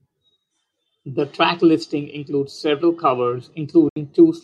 The track listing includes several covers, including two